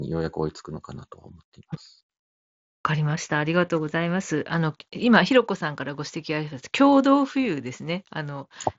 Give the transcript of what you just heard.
にようやく追いつくのかなと思っています。わかりました。ありがとうございます。あの、今、ひろこさんからご指摘ありました、共同富裕ですね。あの、